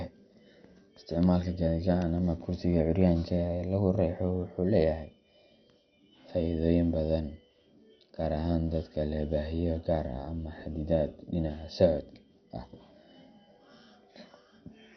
Isticmaalka gaadhi-gacan ama kursiga curyaanka ee la riixo wuxuu leeyahay faa’iidooyin badan, gaar ahaan dadka leh baahiyo gaar ah ama xaddidaad